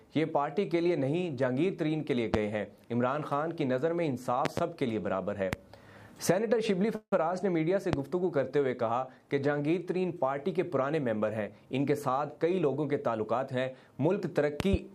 ये पार्टी के लिए नहीं जहांगीर तरीन के लिए गए हैं इमरान खान की नज़र में इंसाफ सब के लिए बराबर है सेनेटर शिबली फराज ने मीडिया से गुफ्तु करते हुए कहा कि जहांगीर तरीन पार्टी के पुराने मेंबर हैं इनके साथ कई लोगों के ताल्लुक हैं मुल्क तरक्की